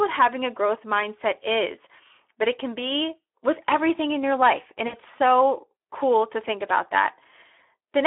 what having a growth mindset is. But it can be with everything in your life. And it's so cool to think about that. The